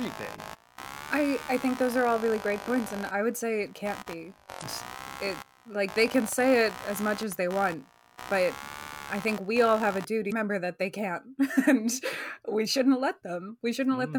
it be? I I think those are all really great points, and I would say it can't be. it like they can say it as much as they want, but I think we all have a duty remember that they can't, and we shouldn't let them. We shouldn't mm. let them